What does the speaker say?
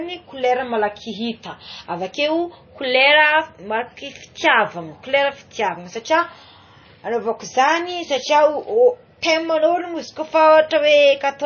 zagny kolera malaky hita avakeo kolera mariky fitiavana marika fitiavana satria anaovako zagny satri ao teman'ologno izy kôfa ohatra hoe quatorze